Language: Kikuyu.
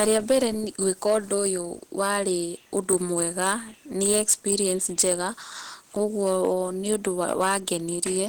rĩa mbere gwĩka ũndũ ũyũ wari ũndũ mwega, nĩ experience njega, koguo nĩ ũndũ wangenĩrie.